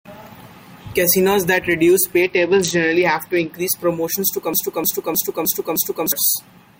Casinos that reduce paytables generally have to increase promotions to customers.